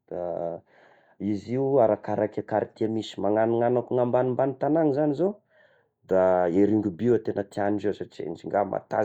izy io arakaraky kartie misy, magnano ny anaky ambanimbany tagnàna izany izao da i rugby io tegna tianindreo satria izy ndra matanjaky